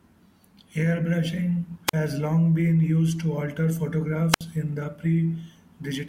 Airbrushing has long been used to alter photographs in the pre-digital